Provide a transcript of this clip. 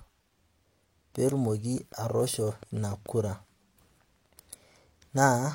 peetumoki atoosho ina kura, naa